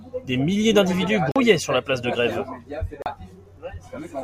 Des milliers d'individus grouillaient sur la place de Grève.